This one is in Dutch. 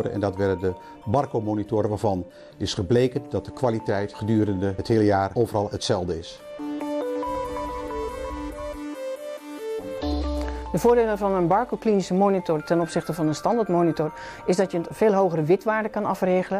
En dat werden de Barco-monitoren, waarvan is gebleken dat de kwaliteit gedurende het hele jaar overal hetzelfde is. De voordelen van een klinische monitor ten opzichte van een standaard monitor is dat je een veel hogere witwaarde kan afregelen.